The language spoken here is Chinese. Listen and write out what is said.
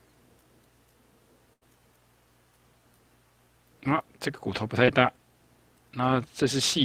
这个骨头不太大，然后这是细